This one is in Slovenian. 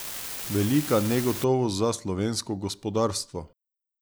Velika negotovost za slovensko gospodarstvo.